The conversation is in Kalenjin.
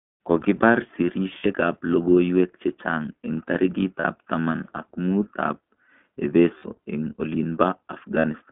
kokibar sirishek ab logoiywek chechang eng tarikit ab taman ak mut ab ebeeso eng olinba afghanistan